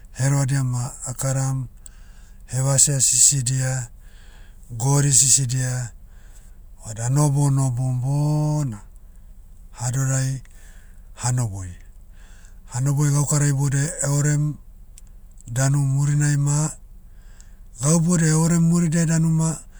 herevadia ma akaram, hevasea sisidia, gori sisidia, vada anohobou nohoboum bona, hadorai, hanoboi. Hanoboi gaukara iboudiai eorem, danu murinai ma, gau boudiai eorem muridiai danu ma,